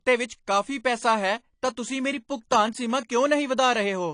ਵਿੱਚ ਕਾਫ਼ੀ ਪੈਸਾ ਹੈ ਤਾਂ ਤੁਸੀਂ ਮੇਰੀ ਭੁਗਤਾਨ ਸੀਮਾ ਕਿਉਂ ਨਹੀਂ ਵਧਾ ਰਹੇ ਹੋ?